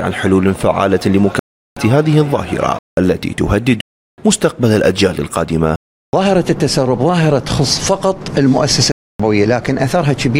عن حلول فعالة لمكافحة هذه الظاهرة التي تهدد مستقبل الأجيال القادمة ظاهرة التسرب ظاهرة تخص فقط المؤسسة التربوية لكن أثرها كبير